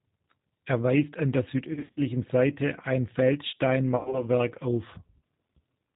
Er weist an der südöstlichen Seite ein Feldsteinmauerwerk auf.